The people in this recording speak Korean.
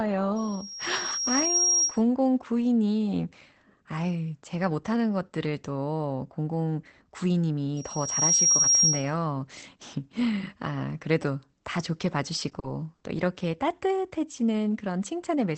고마워요. 아유 0092님 아유, 제가 못하는 것들을 또 0092님이 더 잘하실 것 같은데요. 아, 그래도 다 좋게 봐주시고, 또 이렇게 따뜻해지는 그런 칭찬의